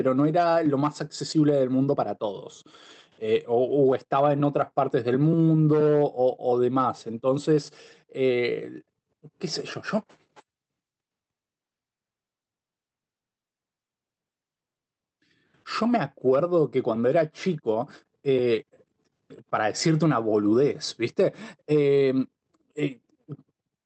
pero no era lo más accesible del mundo para todos. Eh, o, o estaba en otras partes del mundo o, o demás. Entonces... eh, qué sé yo, yo Yo me acuerdo que cuando era chico, eh, para decirte una boludez, ¿viste? Eh, eh,